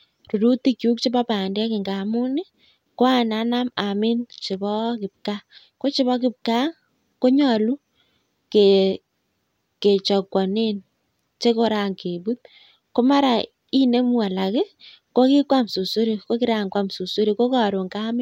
rurutikchuk chebo bandek ngamun kokaanam amin chebo kipgaa. Ko chebo kipgaa konyolu kechaguane che koran keput ko mara inemu alak ko kikoam susurik ko kirankoam susurik ko karon kamin